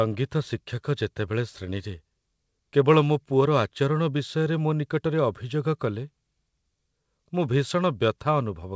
ସଙ୍ଗୀତ ଶିକ୍ଷକ ଯେତେବେଳେ ଶ୍ରେଣୀରେ କେବଳ ମୋ ପୁଅର ଆଚରଣ ବିଷୟରେ ମୋ ନିକଟରେ ଅଭିଯୋଗ କଲେ, ମୁଁ ଭୀଷଣ ବ୍ୟଥା ଅନୁଭବ